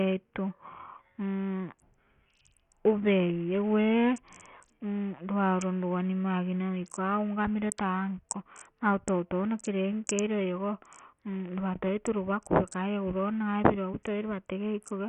turugeitu upei egu ee mm luau runrugomimo agino miro ikoga unga taa nko toutou nokeieinkei loi ogo lopatoi turugupa kupokai egu loo nagai piro egu lopatoi tege ikoge